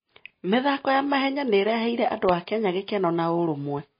mĩthako ya mahenya nĩ ĩreheire andũ a Kenya gĩkeno na ũrũmwe.